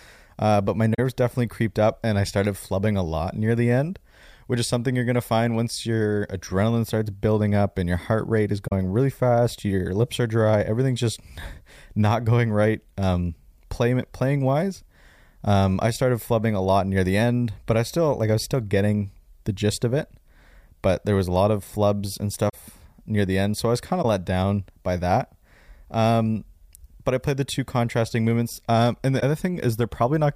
Uh, but my nerves definitely creeped up and I started flubbing a lot near the end which is something you're going to find once your adrenaline starts building up and your heart rate is going really fast, your lips are dry, everything's just not going right um, play, playing wise. Um, I started flubbing a lot near the end, but I still like I was still getting the gist of it. But there was a lot of flubs and stuff near the end, so I was kind of let down by that. Um, but I played the two contrasting movements. Um, and the other thing is, they're probably not